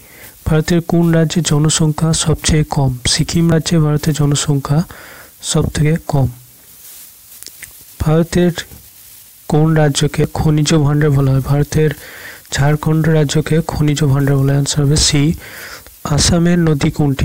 ভারতের কোন রাজ্যে জনসংখ্যা সবচেয়ে কম সিকিম রাজ্যে ভারতের জনসংখ্যা সবথেকে কম ভারতের কোন রাজ্যকে খনিজ ভাণ্ডার বলা হয় ভারতের ঝাড়খণ্ড রাজ্যকে খনিজ ভাণ্ডার বলা হয় অ্যান্সার হবে সি আসামের নদী কোনটি